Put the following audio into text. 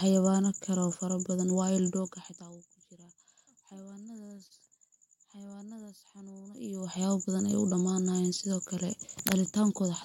xawayana kale oo fara badan wild dog xita wuu kujiraa, xayawanadas xanuna iyo waxyaba ayay u dhamaani hayan, sidokale dhalitankoda